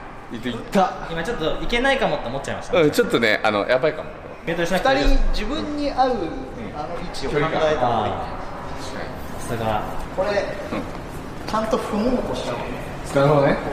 行った今ちょっといけないかもって思っちゃいました、うん、ちょっとねあのやばいかも2人自分に合う、うん、あの位置を考えたがさすがこれ、うん、ちゃんと踏もうとしなるほどね